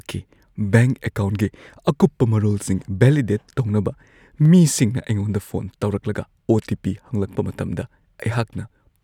Bank ꯑꯀꯥꯎꯟꯒꯤ ꯑꯀꯨꯞꯄ ꯃꯔꯣꯜꯁꯤꯡ ꯚꯦꯂꯤꯗꯦꯠ ꯇꯧꯅꯕ ꯃꯤꯁꯤꯡꯅ ꯑꯩꯉꯣꯟꯗ ꯐꯣꯟ ꯇꯧꯔꯛꯂꯒ ꯑꯣ.ꯇꯤ.ꯄꯤ. ꯍꯪꯂꯛꯄ ꯃꯇꯝꯗ ꯑꯩꯍꯥꯛꯅ